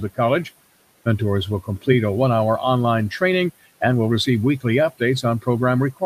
to college. Mentors will complete a one hour online training and will receive weekly updates on program